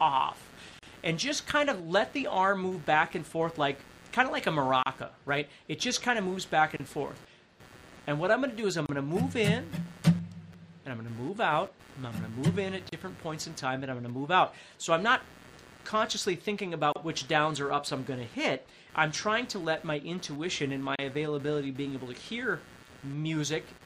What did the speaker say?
off and just kind of let the arm move back and forth like kind of like a maraca, right? It just kind of moves back and forth. And what I'm going to do is I'm going to move in and I'm going to move out. I'm going to move in at different points in time and I'm going to move out. So I'm not consciously thinking about which downs or ups I'm going to hit. I'm trying to let my intuition and my availability being able to hear music.